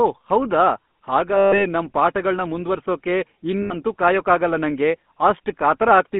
ಓಹ್ ಹೌದಾ! ಹಾಗಾದ್ರೆ ನಮ್ ಪಾಠಗಳ್ನ ಮುಂದ್ವರ್ಸೋಕೆ ಇನ್ನಂತೂ ಕಾಯೋಕಾಗಲ್ಲ ನಂಗೆ.. ಅಷ್ಟ್ ಕಾತರ ಆಗ್ತಿದೆ!